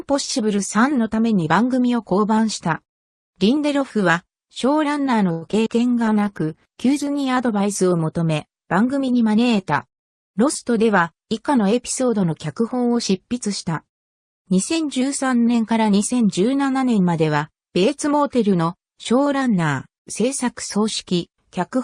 ポッシブル3のために番組を降板した。リンデロフは、ショーランナーの経験がなく、キューズにアドバイスを求め、番組に招いた。ロストでは、以下のエピソードの脚本を執筆した。2013年から2017年までは、ベーツモーテルのショーランナー、制作総指揮、脚